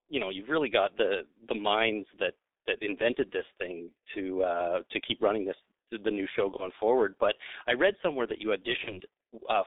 you know you've really got the the minds that that invented this thing to uh, to keep running this the new show going forward. But I read somewhere that you auditioned uh,